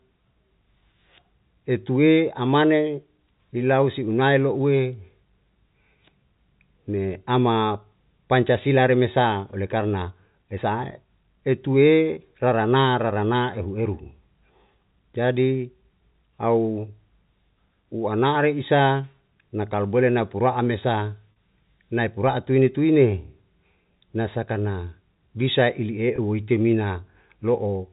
e tue amane i lau si unae lo'ue ne ama pancasila re mesa oleh karna e sa'ae e tue rarana rarana ehu eru jadi au u ana' re isa na kalu bole na u pura'a mesa na e pura'a tuine tuine na saka na bisa ili e'u oetemina lo'o.